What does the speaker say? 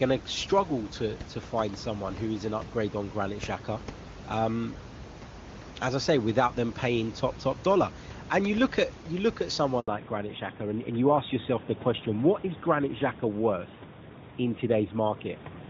going to struggle to to find someone who is an upgrade on Granit Xhaka. Um, as I say, without them paying top top dollar. And you look at you look at someone like Granit Xhaka, and, and you ask yourself the question: What is Granit Xhaka worth in today's market?